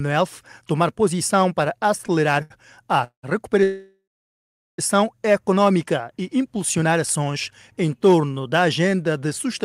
Commonwealth tomar posição para acelerar a recuperação econômica e impulsionar ações em torno da agenda de